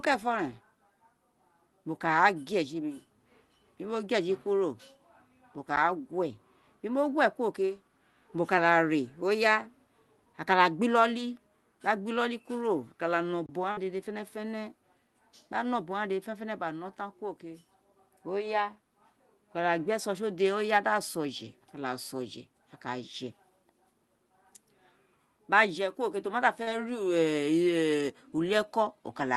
ke̱ renfo̱ re̱n mo ka a gue eji mi bi mo gue eji kuro mo kaa gue bi mo gue kuro ke̱, mo kada re aghan ka da gba inoli, a ma da gba inoli kuro, aghan ka no̱ ubo ghan dede fe̱ne̱fe̱ne̱ ama no ubo ghan dede fe̱ne̱fe̱ne̱ gba no kuro ke e̱ne̱ ka da gbe eso si odé dáà se ojé ka je̱ ti a je kuro wé ti o mada fe̱ ré ugha uli eko ka da